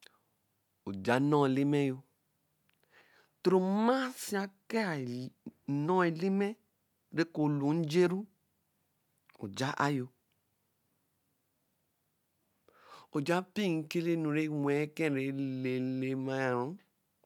oja nnɔɔ Eleme yo. Toro mmasi akaa nnɔɔ Eleme neke olu njeru. Oja ayo. oja mpinkele enu nɛ wẹ-ɛ eke nɛ lelemairu.